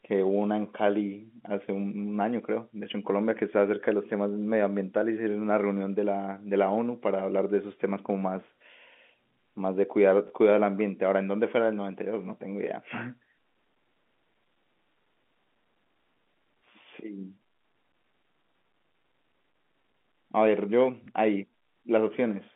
que hubo una en Cali hace un, un año, creo, de hecho en Colombia, que está acerca de los temas medioambientales y era una reunión de la, de la ONU para hablar de esos temas como más, más de cuidar, cuidar el ambiente. Ahora, ¿en dónde fuera el noventa y dos No tengo idea. Sí. A ver, yo ahí, las opciones,